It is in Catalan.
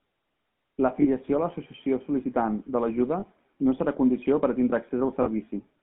L'afiliació a l'associació sol·licitant de l'ajuda no serà condició per a tindre accés al servici.